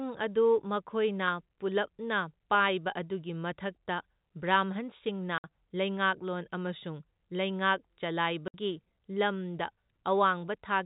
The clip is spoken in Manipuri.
ꯑꯗꯨ ꯃꯈꯣꯏꯅ ꯄꯨꯜꯂꯞꯅ ꯄꯥꯏꯕ ꯑꯗꯨꯒꯤ ꯃꯊꯛꯇ ꯕ꯭ꯔꯥꯝꯍꯟꯁꯤꯡꯅ ꯂꯩꯉꯥꯛꯂꯣꯟ ꯑꯃꯁꯨꯡ ꯂꯩꯉꯥꯛ ꯆꯜꯂꯥꯏꯕꯒꯤ ꯂꯝꯗ ꯑꯋꯥꯡꯕ